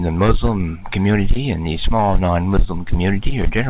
the Muslim community and the small non-Muslim community are generally